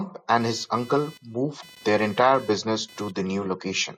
and his uncle moved their entire business to the new location.